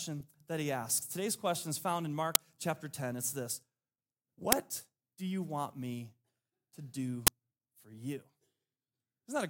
that he asks. Today's question is found in Mark chapter 10. It's this What do you want me to do for you? Isn't that a